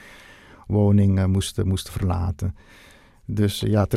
woning moest, moest verlaten. Dus ja,